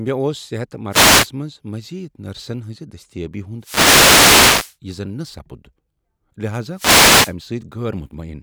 مےٚ اوس صحت مرکزس منٛز مزید نرسن ہنٛزِ دستیٲبی ہُند توقع یہِ زن نہٕ سپُد ، لہازا گوس بہٕ امہِ سٕتۍ غٲر مطمعن۔